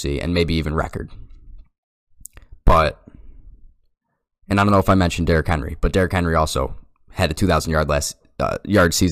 and maybe even record. But, and I don't know if I mentioned Derrick Henry, but Derrick Henry also had a 2,000 yard last uh, yard season